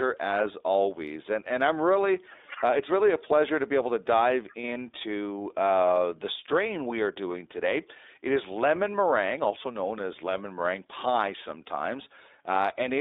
as always. And and I'm really uh, it's really a pleasure to be able to dive into uh, the strain we are doing today. It is lemon meringue, also known as lemon meringue pie sometimes, uh, and